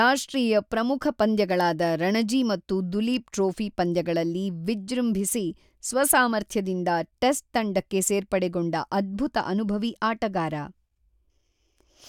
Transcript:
ರಾಷ್ಟ್ರೀಯ ಪ್ರಮುಖ ಪಂದ್ಯಗಳಾದ ರಣಜಿ ಮತ್ತು ದುಲೀಪ್ ಟ್ರೋಫಿ ಪಂದ್ಯಗಳಲ್ಲಿ ವಿಜೃಂಭಿಸಿ ಸ್ವಸಾಮರ್ಥ್ಯದಿಂದ ಟೆಸ್ಟ್ ತಂಡಕ್ಕೆ ಸೇರ್ಪಡೆಗೊಂಡ ಅದ್ಭುತ ಅನುಭವಿ ಆಟಗಾರ.